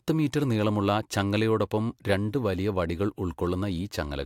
metre നീളമുള്ള ചങ്ങലയോടൊപ്പം രണ്ട് വലിയ വടികൾ ഉൾക്കൊള്ളുന്ന ഈ ചങ്ങലകൾ